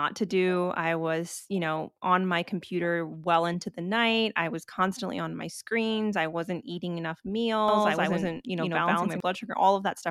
not to do. I was, you know, on my computer well into the night. I was constantly on my screens. I wasn't eating enough meals. I wasn't, you know, balancing my blood sugar, all of that stuff